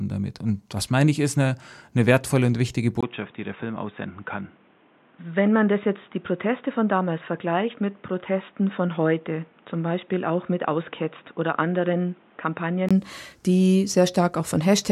damit. Und das meine ich, ist eine, eine wertvolle und wichtige Botschaft, die der Film aussenden kann. Wenn man das jetzt die Proteste von damals vergleicht mit Protesten von heute, zum Beispiel auch mit Ausketzt oder anderen Kampagnen, die sehr stark auch von Hashtags